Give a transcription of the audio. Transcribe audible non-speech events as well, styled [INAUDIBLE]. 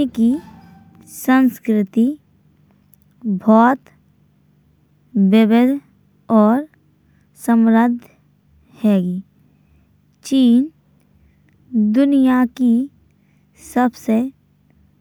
की [NOISE] संस्कृति बहुत विविध और समृद्ध हैंगी। चीन दुनिया की सबसे